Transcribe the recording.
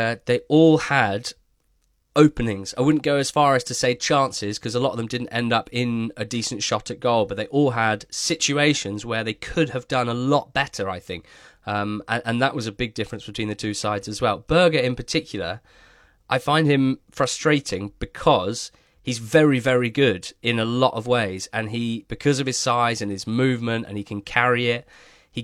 they all had openings. I wouldn't go as far as to say chances because a lot of them didn't end up in a decent shot at goal, but they all had situations where they could have done a lot better, I think. Um, and, and that was a big difference between the two sides as well. Berge, in particular, I find him frustrating because he's very very good in a lot of ways and he because of his size and his movement and he can carry it he